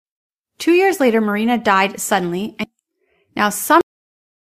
Two years later, Marina died suddenly, and Now, some